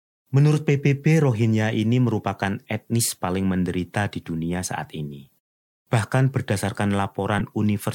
Menurut PBB, Rohingya ini merupakan etnis paling menderita di dunia saat ini. Bahkan berdasarkan laporan